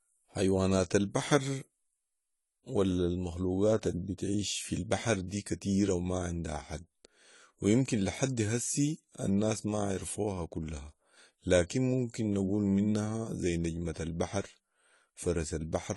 حيوانات البحر ولا المخلوقات البتعيش في البحر دي كتيره وما عندها حد ، وامكن لحدي هسي الناس ما عرفوها كلها ، لكن ممكن نقول منها ذي نجمة البحر و فرس البحر